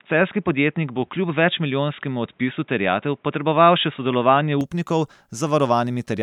Celjski podjetnik bo kljub večmilijonskemu odpisu terjatev potreboval še sodelovanje upnikov z zavarovanimi